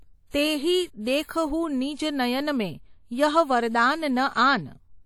તેહિ, દેખહુ, નિજ નયનમૈં, યહ વરદાન, ન આન.